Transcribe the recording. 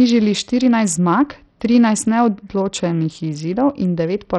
vknjižili štirinajst zmag, trinajst neodločenih izidov in devet